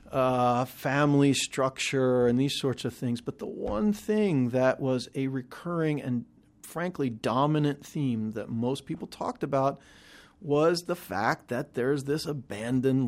uh, family structure, and these sorts of things. But the one thing that was a recurring and frankly dominant theme that most people talked about was the fact that there's this abandoned